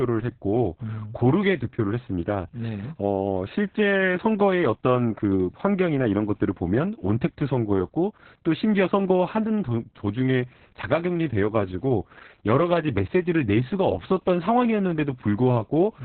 했고 음. 고르게 득표를 했습니다. 네. 어, 실제 선거의 어떤 그 환경이나 이런 것들을 보면 온택트 선거였고 또 심지어 선거 하는 도중에 자가격리 되어 가지고 여러 가지 메시지를 낼 수가 없었던 상황이었는데도 불구하고